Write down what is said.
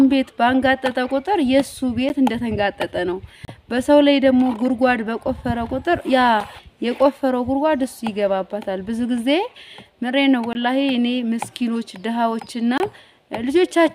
ቤት ባንጋጠጠ ቁጥር የሱ ቤት እንደተንጋጠጠ ነው። በሰው ላይ ደግሞ ጉድጓድ በቆፈረ ቁጥር ያ የቆፈረው ጉድጓድ እሱ ይገባበታል። ብዙ ጊዜ ምሬ ነው ወላሂ። እኔ ምስኪኖች ድሃዎችና ልጆቻቸውን